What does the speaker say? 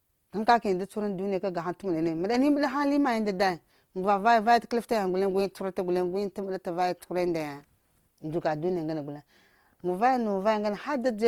ŋ ka kəni da cuhura ŋ duniya kag ghaŋ t'məɗanita məɗa ni məɗa ghaŋ li mayin da dagiŋ mun va vaye da kəlafta nayiŋ guleŋ guyiŋ t məɗata guleŋ guyin cuhurata vaye cuhura nda yayiŋ ndzuka duniya ŋgane guleŋ nu va ya nu vaye ŋgana ha da